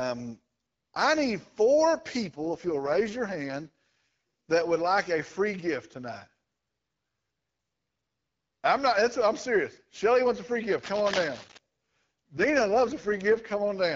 Um, I need four people, if you'll raise your hand, that would like a free gift tonight. I'm not, I'm serious. Shelly wants a free gift. Come on down. Dina loves a free gift. Come on down.